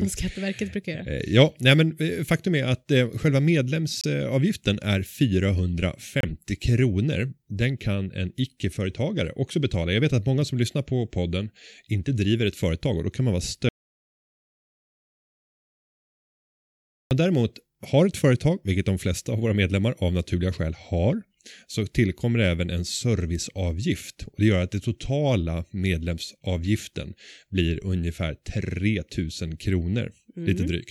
Som Skatteverket brukar göra. Eh, ja, nej men eh, faktum är att eh, själva medlemsavgiften är 450 kronor. Den kan en icke-företagare också betala. Jag vet att många som lyssnar på podden inte driver ett företag och då kan man vara stödjande man däremot har ett företag, vilket de flesta av våra medlemmar av naturliga skäl har, så tillkommer även en serviceavgift. Och det gör att det totala medlemsavgiften blir ungefär 3000 kronor, mm. lite drygt.